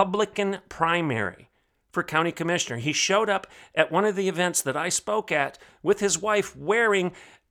Republican primary for county commissioner. He showed up at one of the events that I spoke at with his wife wearing